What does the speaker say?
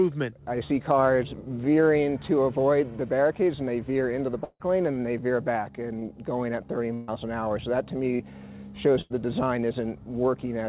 improvement. I see cars veering to avoid the barricades and they veer into the bike lane and they veer back and going at 30 miles an hour. So that to me shows that the design isn't working as